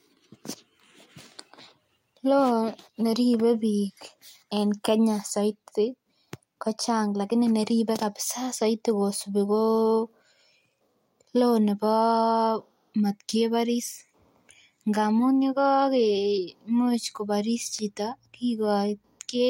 law neripe bik en Kenya soiti kochang laini neribe saoiti ko kosubi ko law nebo matkeboris ngamun yekoboris chito